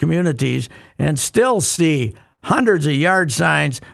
communities and still see hundreds of yard signs